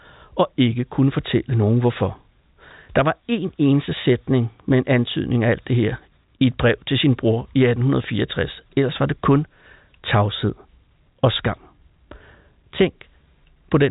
og ikke kunne fortælle nogen hvorfor. Der var en eneste sætning med en antydning af alt det her i et brev til sin bror i 1864. Ellers var det kun tavshed og skam. Tænk på den